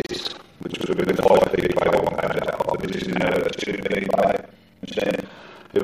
which would have been a 5p play, £1 jackpot, but this is now a 2p play machine. It